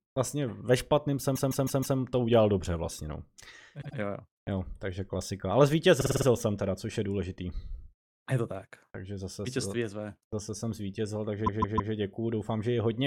Vlastně ve špatným jsem to udělal dobře vlastně, no. Jo, jo. Jo, takže klasika. Ale zvítězil jsem teda, což je důležitý. Je to tak. Takže zase, Vítězství SV. zase jsem zvítězil, takže děkuju. Doufám, že je hodně